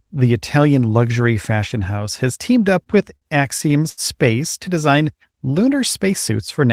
the Italian luxury fashion house, has teamed up with Axiom Space to design lunar spacesuits for